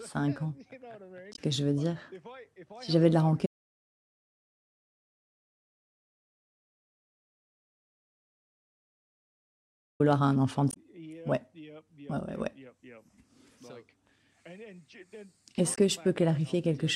5 ans. que je veux dire si j'avais de la rancune vouloir un enfant de Ouais, ouais, ouais, ouais. Est-ce que je peux clarifier quelque